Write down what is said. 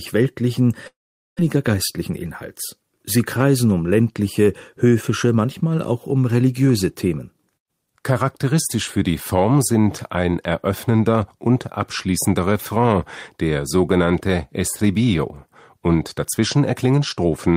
weltlichen, weniger geistlichen Inhalts. Sie kreisen um ländliche, höfische, manchmal auch um religiöse Themen. Charakteristisch für die Form sind ein eröffnender und abschließender Refrain, der sogenannte Estribillo, und dazwischen erklingen Strophen,